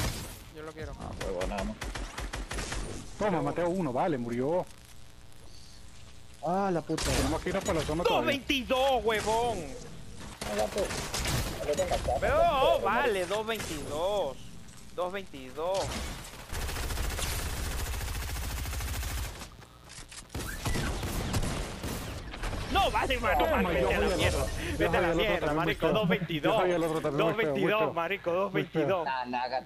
Yo lo quiero. Ah, huevo, nada más. Toma, maté a uno, vale, murió. Ah, la puta. ¡222, huevón! ¡Oh, vale, 222. 222. No, vale, oh, no vete a la mierda. Vete a la mierda, marico, 222. 222, marico, 222.